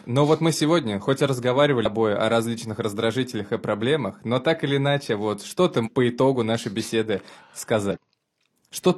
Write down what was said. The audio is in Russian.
Ну, вот мы сегодня, хоть и разговаривали тобой о различных раздражителях и проблемах, но так или иначе, вот что ты по итогу нашей беседы сказать? Что-то